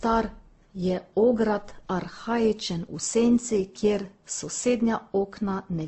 star je ograd, arhaičen v senci, kjer sosednja okna ne